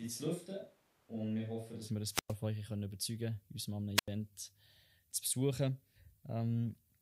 zu lüften. Und wir hoffen, dass wir ein von euch überzeugen können, uns mal an einem Event zu besuchen. Ähm,